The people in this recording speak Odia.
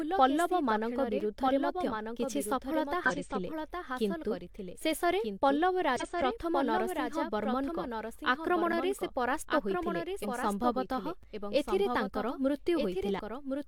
ପୁଲକେଶୀ ଦକ୍ଷିଣରେ ପଲ୍ଲବମାନଙ୍କ ବିରୁଦ୍ଧରେ ମଧ୍ୟ କିଛି ସଫଳତା କରିଥିଲେ, କିନ୍ତୁ ଶେଷରେ ପଲ୍ଲବ ରାଜା ପ୍ରଥମ ନରସିଂହ ବର୍ମନଙ୍କ ଆକ୍ରମଣରେ ସେ ପରାସ୍ତ ହୋଇଥିଲେ ଏବଂ ସମ୍ଭବତଃ ଏଥିରେ ତାଙ୍କର ମୃତ୍ୟୁ ହୋଇଥିଲା ।